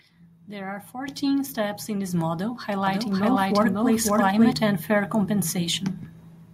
There are fourteen steps in this model, highlighting both workplace climate and fair compensation.